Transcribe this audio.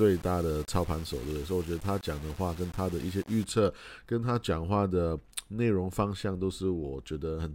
最大的操盘手，对不对？所以我觉得他讲的话跟他的一些预测，跟他讲话的内容方向，都是我觉得很